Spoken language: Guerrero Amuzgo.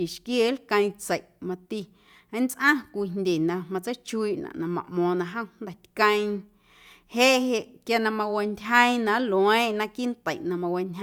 caxtixquie nlqueeⁿ tseiꞌ mati nntsꞌaⁿ cwii jndye na matseichuiiꞌnaꞌ na maꞌmo̱o̱ⁿ na jom jnda̱ tqueeⁿ jeꞌ jeꞌ quia na mawantyjeeⁿ na nlueeⁿꞌeⁿ naquiiꞌ ndeiꞌ na mawantyjeeⁿ